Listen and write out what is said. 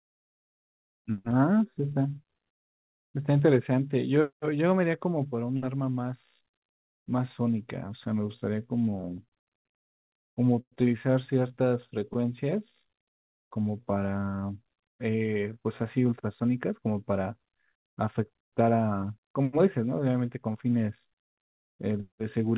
Ah, sí está, está interesante. Yo, yo me iría como por un arma más, más sónica. O sea, me gustaría como, como utilizar ciertas frecuencias. como para, eh, pues así ultrasónicas, como para afectar a, como dices, ¿no? Obviamente con fines eh, de